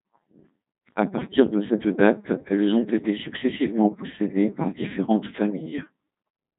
À partir de cette date elles ont été successivement possédées par différentes familles.